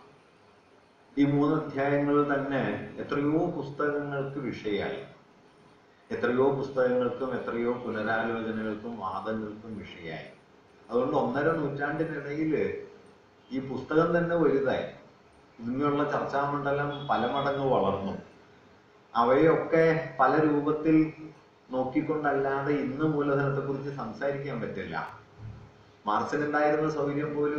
ഈ മൂന്ന് അധ്യായങ്ങൾ തന്നെ എത്രയോ പുസ്തകങ്ങൾക്ക് വിഷയമായി എത്രയോ പുസ്തകങ്ങൾക്കും എത്രയോ പുനരാലോചനകൾക്കും വാദങ്ങൾക്കും വിഷയമായി അതുകൊണ്ട് ഒന്നര നൂറ്റാണ്ടിനിടയിൽ ഈ പുസ്തകം തന്നെ വലുതായി ചർച്ചാ ചർച്ചാമണ്ഡലം പല മടങ്ങ് വളർന്നു അവയൊക്കെ പല രൂപത്തിൽ നോക്കിക്കൊണ്ടല്ലാതെ ഇന്ന് മൂലധനത്തെക്കുറിച്ച് സംസാരിക്കാൻ പറ്റില്ല മാർസിന് ഉണ്ടായിരുന്ന സൗകര്യം പോലും